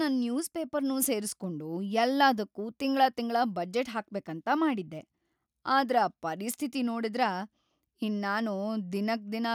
ನನ್‌ ನ್ಯೂಸ್‌ ಪೇಪರ್ನೂ ಸೇರಿಸ್ಕೊಂಡು ಯಲ್ಲಾದಕ್ಕೂ ತಿಂಗ್ಳಾತಿಂಗ್ಳಾ ಬಜೆಟ್‌ ಹಾಕ್ಬೇಕಂತ ಮಾಡಿದ್ದೆ, ಆದ್ರ ಪರಿಸ್ಥಿತಿ ನೋಡಿದ್ರ ಇನ್ನಾನೂ ದಿನಕ್ದಿನಾ